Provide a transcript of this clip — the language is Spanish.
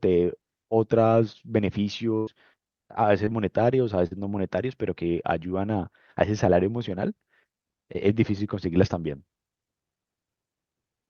te dé otros beneficios a veces monetarios, a veces no monetarios, pero que ayudan a, a ese salario emocional, eh, es difícil conseguirlas también.